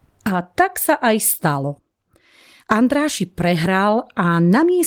A tak sa aj stalo. Andráši prehral a namiesto